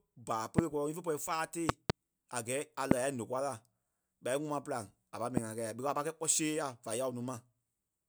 baa pere kɔlɔŋ ífe pɔri fáai tée a gɛɛ a lɛɣɛ a ya nòkwa la ɓa íŋuŋ ma pîlaŋ a pâi mɛni ŋánaa kɛi a ya because a pai kɛi kpɔ́ see ya va yao nuu ma.